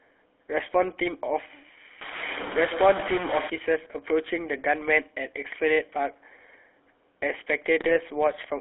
response team of response team officers approaching the gunman at Esplanade Park as spectators watch from